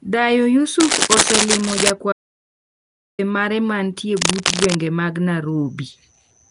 Dayo Yusuf oselimo jakwath mare mantie but gwenge mag Nairobi.